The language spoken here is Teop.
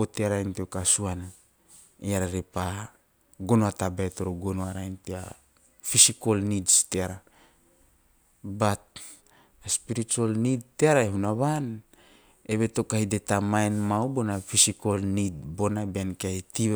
rake rara. Eara re pa gono a tabae to rake rara ama physical needs teara but a spiritual need bona physical need bona bean kahi tei